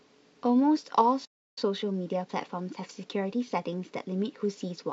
almost all social media platforms have security settings that limit who sees